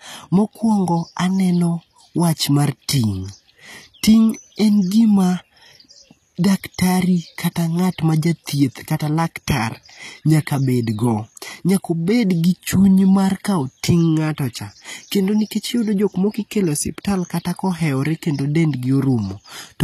Mokwongo, aneno wach mar ting'. Ting' en gima daktari, kata ngát ma jathieth, kata laktar nyaka bedgo. Nyaka obed gi chuny mar kao ting' ngáto cha. Kendo nikech iyudo jokmoko ikelo osipatal kata ka oheore, kendo dendgi orumo, to